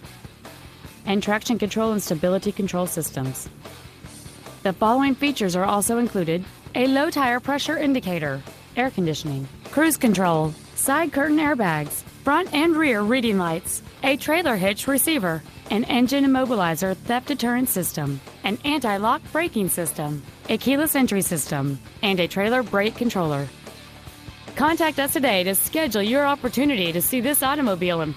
and traction control and stability control systems. The following features are also included a low tire pressure indicator, air conditioning, cruise control, side curtain airbags, front and rear reading lights, a trailer hitch receiver, an engine immobilizer theft deterrent system, an anti lock braking system, a keyless entry system, and a trailer brake controller. Contact us today to schedule your opportunity to see this automobile in